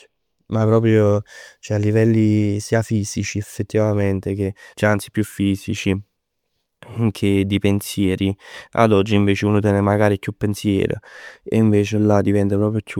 Ma proprio, ceh a livelli sia fisici effettivamente, ceh anzi più fisici che di pensieri. Ad oggi uno magari ten chiù pensier. E invece là diventa